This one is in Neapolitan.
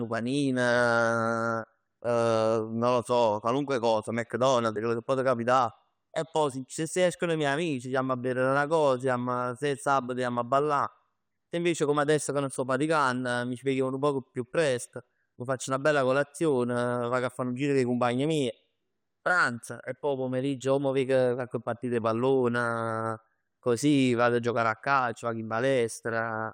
'nu panin, non lo so, qualunque cosa McDonald, chell ch' pote capità e poj se s'escono i miei amici jamm a bevere 'na cos, jamm se è il sabato jamm 'a ballà. Se invece come adesso ca nun sto faticann, m' svegl nu poc chiù presto, m' facc 'na bella colazione, vag 'a fa nu gir co 'e cumpagn mij, pranzo e poj 'o pomerigg o m' veg cocc partit 'e pallon, così, vado a giocare a calcio, vado in palestra